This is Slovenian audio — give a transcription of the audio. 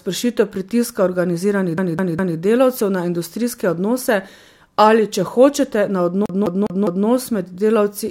razpršitev pritiska organiziranih delavcev na industrijske odnose, ali če hočete, na odnos med delavci